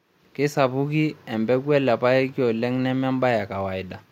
Keisapuki empeku ele payeki oleng neme embaye e kawaida